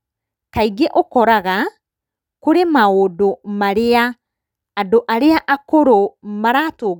kaingĩ ũkoraga kũrĩ maũndũ marĩa andũ arĩa akũrũ maratũngana